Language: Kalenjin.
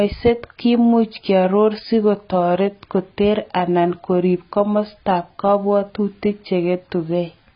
Konyoiset kimuch kioror sikotoret koter anan korib kamasetab kobwotutik cheketukei.